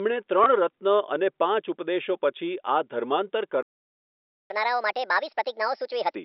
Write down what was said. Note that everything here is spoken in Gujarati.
તેમણે ત્રણ રત્ન અને પાંચ ઉપદેશો પછી આ ધર્માંતર કરનારાઓ માટે બાવીસ પ્રતિજ્ઞાઓ સૂચવી હતી.